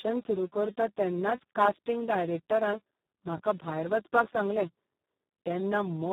सुरू करता तेन्नाच कास्टिंग डायरॅक्टरान म्हाका भायर वचपाक सांगलें, तेन्ना